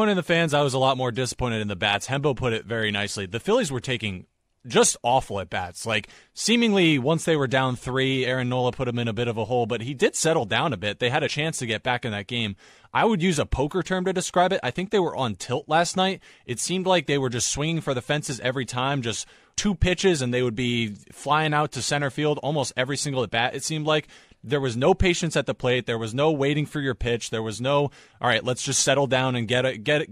in the fans. I was a lot more disappointed in the bats. Hembo put it very nicely. The Phillies were taking just awful at bats. Like seemingly once they were down three, Aaron Nola put him in a bit of a hole, but he did settle down a bit. They had a chance to get back in that game. I would use a poker term to describe it. I think they were on tilt last night. It seemed like they were just swinging for the fences every time, just two pitches, and they would be flying out to center field almost every single at bat. It seemed like there was no patience at the plate. There was no waiting for your pitch. There was no, all right, let's just settle down and get a, get